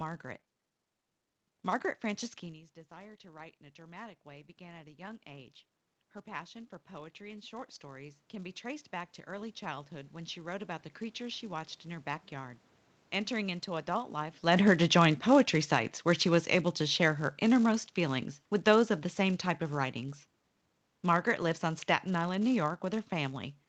Margaret. Margaret Franceschini's desire to write in a dramatic way began at a young age. Her passion for poetry and short stories can be traced back to early childhood when she wrote about the creatures she watched in her backyard. Entering into adult life led her to join poetry sites where she was able to share her innermost feelings with those of the same type of writings. Margaret lives on Staten Island, New York with her family.